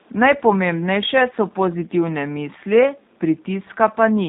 Najpomembnejše so pozitivne misli, pritiska pa ni.